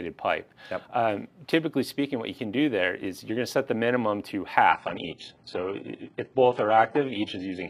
pipe, yep. um, typically speaking, what you can do there is you're going to set the minimum to half on each. So if both are active, each is using